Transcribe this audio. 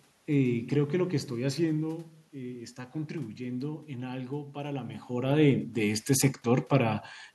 eh, creo que lo que estoy haciendo eh, está contribuyendo en algo para la mejora de, de este sector, para